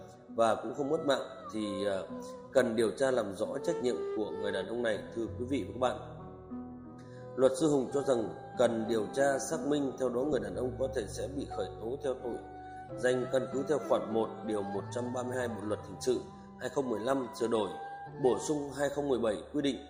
và cũng không mất mạng thì à, cần điều tra làm rõ trách nhiệm của người đàn ông này thưa quý vị và các bạn. Luật sư Hùng cho rằng cần điều tra xác minh theo đó người đàn ông có thể sẽ bị khởi tố theo tội danh căn cứ theo khoản 1 điều 132 Bộ luật hình sự 2015 sửa đổi, bổ sung 2017 quy định